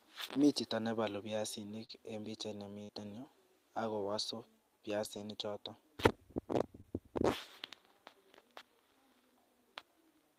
Mi chito neboolu biasinik en pichaini miten yuh, akowosuu biasinik choton